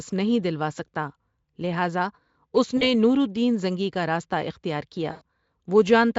نہیں دلوا سکتا لہٰذا اس نے نور الدین زنگی کا راستہ اختیار کیا وہ جانتا